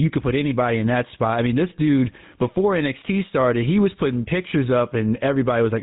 could put anybody in that spot. I mean, this dude before NXT started, he was putting pictures up and everybody was like,